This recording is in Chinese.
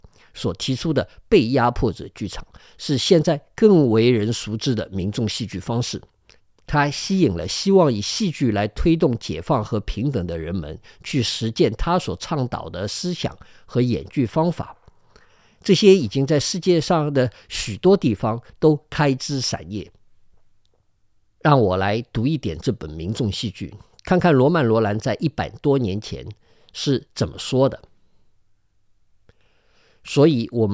所提出的“被压迫者剧场”，是现在更为人熟知的民众戏剧方式。它吸引了希望以戏剧来推动解放和平等的人们，去实践他所倡导的思想和演剧方法。这些已经在世界上的许多地方都开枝散叶。让我来读一点这本民众戏剧，看看罗曼·罗兰在一百多年前是怎么说的。所以，我